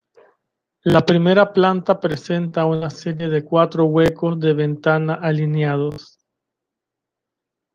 La primera planta presenta una serie de cuatro huecos de ventana alineados.